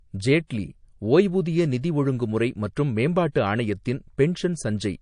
ஜேட்லி, ஓய்வூதிய நிதி ஒழுங்கு முறை மற்றும் மேம்பாட்டு ஆணையத்தின், பென்ஷன் சஞ்சய்